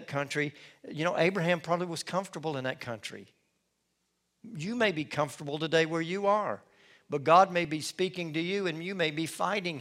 country. You know, Abraham probably was comfortable in that country. You may be comfortable today where you are. But God may be speaking to you and you may be fighting